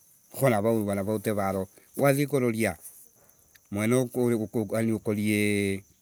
Nokwona anarau, ti raru kuroria, mwena uo, kuri nuukorie,